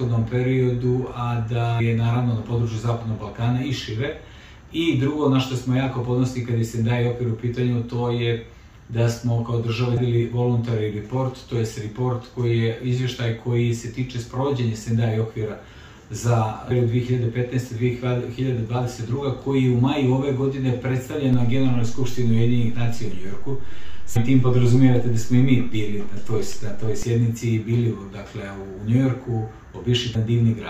periodu, a da je naravno na području Zapadnog Balkana i šire. I drugo na što smo jako ponosni kada se daje okvir u pitanju, to je da smo kao država izradili voluntary report, to je report koji je izvještaj koji se tiče sprovođenja senda i okvira za period 2015-2022 koji je u maju ove godine predstavljen na Generalnoj skupštini Ujedinjenih nacija u Njujorku. Samim tim podrazumijevate da smo i mi bili na toj, na toj sjednici i bili dakle, u Njujorku, obišli jedan divni grad.